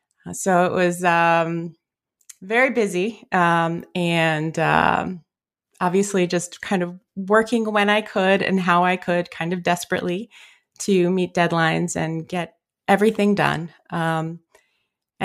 Uh, so it was um, very busy um, and um, obviously just kind of working when I could and how I could, kind of desperately to meet deadlines and get everything done. Um,